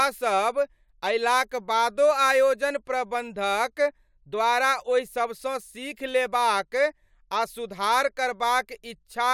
सब अयलाक बादो आयोजन प्रबन्धक द्वारा ओहि सबसँ सीख लेबाक आ सुधार करबाक इच्छाक